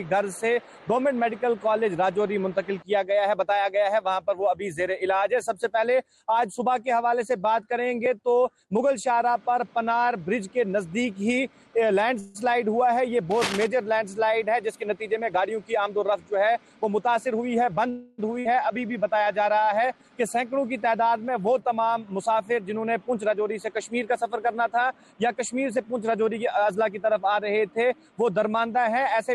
गर्ज से government medical college Rajouri मुंतकिल किया गया है बताया गया है वहां पर वो अभी जेर इलाज है सबसे पहले आज सुबह के हवाले से बात करेंगे तो मुगल शाहरा पर पनार ब्रिज के नज़दीक ही लैंडस्लाइड हुआ है ये बहुत मेजर लैंडस्लाइड है जिसके नतीजे में गाड़ियों की आमदोरफ जो है वो मुतासर हुई है बंद हुई है अभी भी बताया जा रहा है कि सैकड़ों की तादाद में वो तमाम मुसाफिर जिन्होंने पुंछ राजौरी से कश्मीर का सफ़र करना था या कश्मीर से पुंछ राजौरी के अजला की तरफ आ रहे थे वो दरमानदा है ऐसे